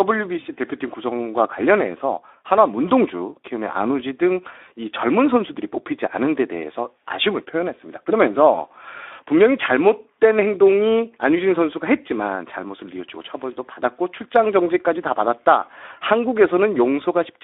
WBC 대표팀 구성과 관련해서 한화 문동주, 키움의 안우지 등 이 젊은 선수들이 뽑히지 않은 데 대해서 아쉬움을 표현했습니다. 그러면서 분명히 잘못 잘된 행동이 안유진 선수가 했지만 잘못을 뉘우치고 처벌도 받았고 출장 정지까지 다 받았다. 한국에서는 용서가 쉽지